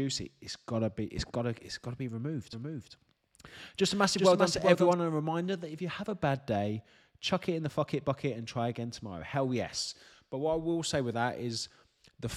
reduce it it's got to be it's got to it's got to be removed just a massive well done to everyone and a reminder that if you have a bad day chuck it in the fuck it bucket and try again tomorrow hell yes but what i will say with that is the